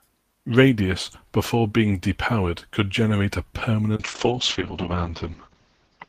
Radius, before being depowered, could generate a permanent force field around him.